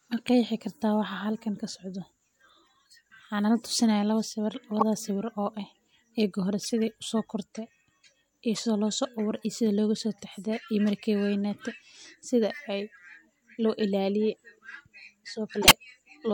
Ma qeexi kartaa waxa halkan ka socda, waxan nala tusini haya laawa siwir, laawaadhas siwir o eh eggi horee se usokirtee, iyo sithi lo so aburee iyo sithi logataxadaree, iyo marki ee weynatee sithi lo ilaliye, sithokale